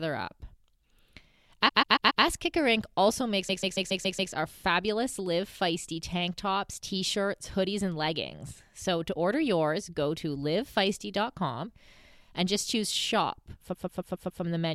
other up. Ass Kicker Inc. also makes our fabulous Live Feisty tank tops, t shirts, hoodies, and leggings. So to order yours, go to livefeisty.com and just choose shop from the